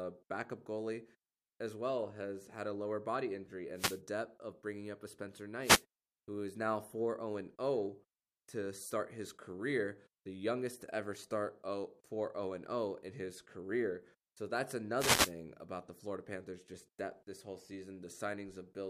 backup goalie, as well has had a lower body injury and the depth of bringing up a Spencer Knight who is now 4 0 0 to start his career, the youngest to ever start 4 0 0 in his career. So that's another thing about the Florida Panthers just depth this whole season, the signings of Bill